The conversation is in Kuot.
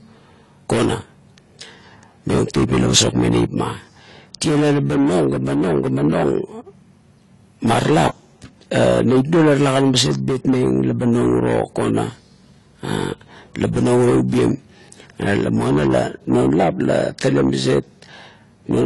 kona maiong teip mila pasokmeng neip ma, tie la ba nong la ba nong man lop neip nuo la talakan maset bet meng la ba nong uro kona "a"laba nong oro ubien la muana la non lap la tale maset